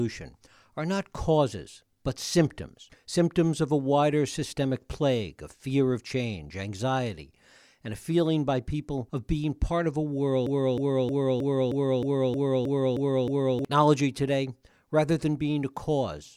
revolution are not causes, but symptoms. Symptoms of a wider systemic plague of fear of change, anxiety, and a feeling by people of being part of a world Technology today, rather than being a cause,